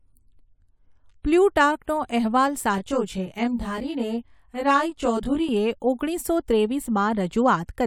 પ્લૂટાર્કનો અહેવાલ સાચો છે એમ ધારીને, રાયચૌધુરીએ ઓગણીસો ત્રેવીસમાં રજૂઆત